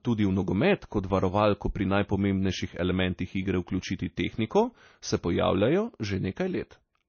tudi v nogomet kot varovalko pri najpomembnejših elementih igre vključiti tehniko, se pojavljajo že nekaj let.